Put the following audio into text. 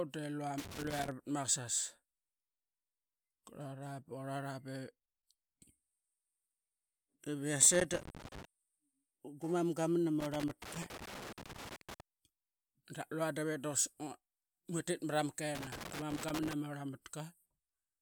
Delulra vatmat qasap qurora, buqurora bevias ee guman guman gamen ama utatmaka dap lua dap edu qasit ngatit mara ma kenaqi